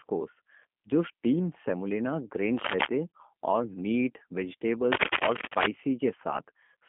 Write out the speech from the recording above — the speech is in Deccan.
"کوسکوس" رہتا، جو سِٹیم سیمولینہ گرینز رہتے اور میٹ، ویجٹیبلز اور سپائسی کے ساتھ